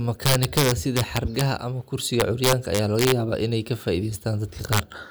makaanikada, sida xargaha ama kursiga curyaanka, ayaa laga yaabaa inay ka faa'iidaystaan ​​dadka qaar.